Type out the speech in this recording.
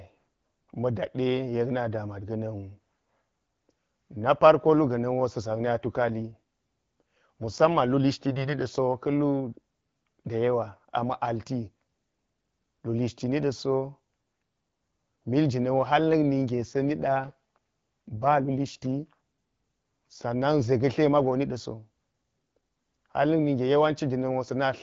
nona̱ dade yek na damat ga̱na̱n wu. na farko luu ga̱na̱n wo sa ʒakni a tukabi musamman lu lishti de a ka sowu ka̱lu da yawa, a ma – alti – lu lishti niɗa̱so mil jimin wo hal na̱k ninge sa̱ nida babu lishti sannan ze ga̱ tle mago niɗa̱ so. Hal. Nik minge yawanci ga̱na̱n so sa̱ na